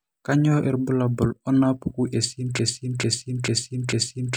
Kainyio irbulabul onaapuku esindirom